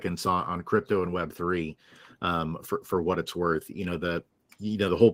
seconds on, on crypto and Web3 um, for, for what it's worth. You know, the, you know the whole